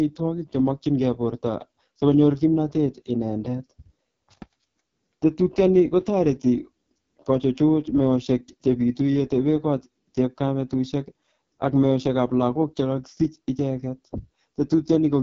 amitwogik chemokyinge borto sigonyor kimnatet inendet. Tetutioni kotareti kochuchuch meosiek chebitu yetebe kot chepkametusiek ak meosiekab lagok che kakisich icheget. Tetutiani ko